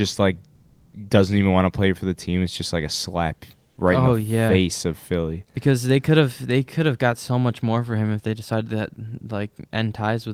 just like doesn't even want to play for the team, it's just like a slap right oh, in the oh, yeah. face of Philly. Because they could have they could have got so much more for him if they decided to like end ties with